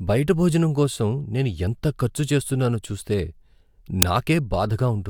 బయిట భోజనం కోసం నేను ఎంత ఖర్చు చేస్తున్నానో చూస్తే నాకే బాధగా